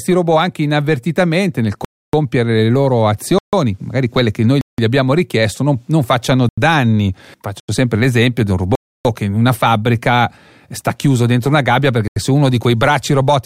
robot anche inavvertitamente nel compiere le loro azioni, magari quelle che noi gli abbiamo richiesto, non, non facciano danni. Faccio sempre l'esempio di un robot che in una fabbrica sta chiuso dentro una gabbia perché se uno di quei bracci robotici